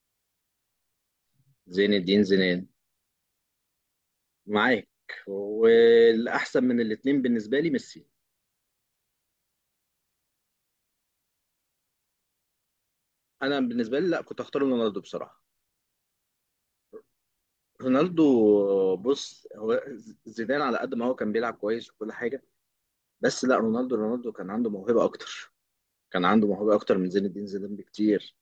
زين الدين زيدان معاك والأحسن من الاتنين بالنسبة لي ميسي أنا بالنسبة لي لا كنت أختار رونالدو بصراحة رونالدو بص هو زيدان على قد ما هو كان بيلعب كويس وكل حاجة بس لا رونالدو رونالدو كان عنده موهبة أكتر كان عنده موهبة أكتر من زين الدين زيدان بكتير